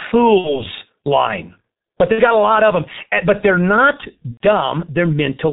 fool's line. But they got a lot of them. But they're not dumb. They're mentally